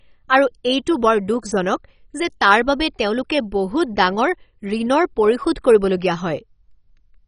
আৰু এইটো বৰ দুখজনক যে তাৰ বাবে তেওঁলোকে বহুত ডাঙৰ ঋণৰ পৰিশোধ কৰিবলগীয়া হয়।